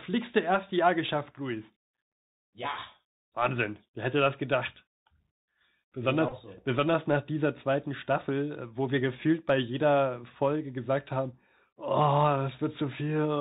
verflixte erste Jahr geschafft, Luis. Ja. Wahnsinn. Wer hätte das gedacht? Besonders, so. besonders nach dieser zweiten Staffel, äh, wo wir gefühlt bei jeder Folge gesagt haben, oh, das wird zu viel.